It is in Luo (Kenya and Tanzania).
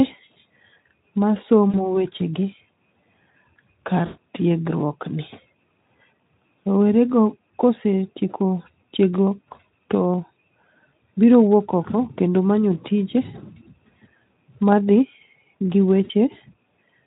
masomo weche gi kar tiegruok ni. Rowere go kosetieko tiegruok to biro wuok oko kendo manyo tije madhi gi weche